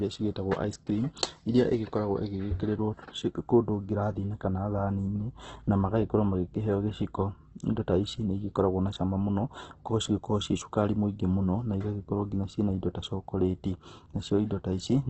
iria cigĩtagwo Ice cream, iria igĩkoragwo ĩgĩgĩkĩrĩrwo kũndũ ngirathi-inĩ kana thani-inĩ na magagĩkorwo magĩkĩheo gĩciko. Indo ta ici nĩ igĩkoragwo na cama mũno kũguo cigakorwo ciĩ cukari mũingĩ mũno, na igagĩkorwo nginya ciĩna indo ta cokoreti. Nacio indo ta ici